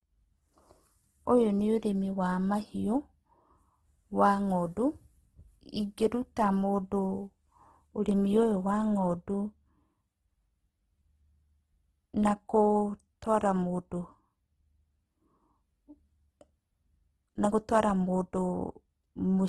Ũyũ nĩ ũrĩmi wa mahiũ wa ng'ondu. Ingĩruta mũndũ ũrĩmi ũyũ wa ng'ondu na gũtwara mũndũ na gũtwara mũndũ